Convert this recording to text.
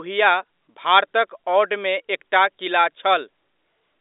रुह्या, भारतक औडमे एकटा किला छल।